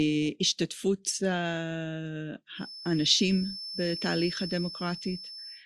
מהשתתפות אה, האנשים בתהליך הדמוקרטית